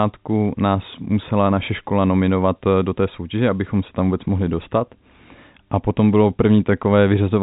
počátku nás musela naše škola nominovat eh, do té soutěže, abychom se tam vůbec mohli dostat. A potom bylo první takové vyřazovací